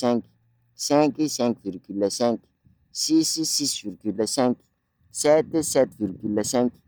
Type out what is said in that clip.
cinq, cinq, cinq virgule cinq, six, six virgule cinq, sept, sept virgule cinq,